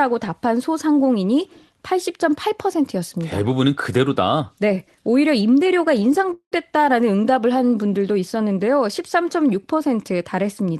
답한 소상공인이 80.8%였습니다. 대부분은 그대로다. 네. 오히려 임대료가 인상됐다라는 응답을 한 분들도 있었는데요. 13.6%에 달했습니다.